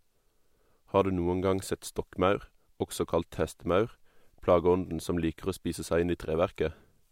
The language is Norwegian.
Har du noen gang sett stokkmaur, også kalt hestemaur, plageånden som liker å spise seg inn i treverket?